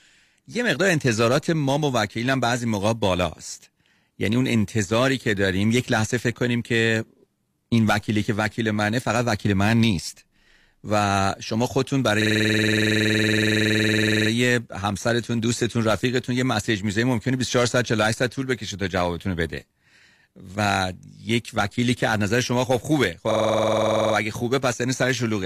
یه مقدار انتظارات ما و وکیلم بعضی موقع بالاست یعنی اون انتظاری که داریم یک لحظه فکر کنیم که این وکیلی که وکیل منه فقط وکیل من نیست و شما خودتون برای همسرتون دوستتون رفیقتون یه مسیج میزه ممکنه 24 ساعت 48 ساعت طول بکشه تا جوابتون رو بده و یک وکیلی که از نظر شما خب خوبه خب اگه خوبه پس یعنی سر شلوغه